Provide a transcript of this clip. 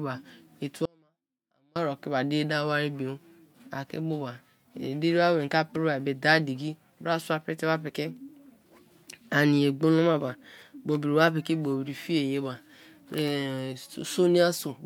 i tuo ari-oki ba diri dawo wari bio, a ke bo ba, diri dawo wari bo in ke a pri wa daa diki brasua a piri te wa piki ani ye gbolomaba, bobri wa piki bobri fie ye ba eehn so nia so